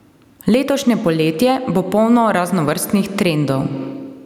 Letošnje poletje bo polno raznovrstnih trendov.